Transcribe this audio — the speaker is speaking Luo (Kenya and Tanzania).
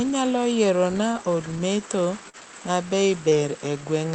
Inyalo yierona od metho mabei maber e gweng'ni